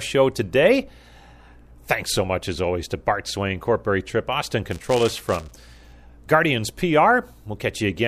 show today. Thanks so much, as always, to Bart Swain, Corporate Trip, Austin us from Guardians PR. We'll catch you again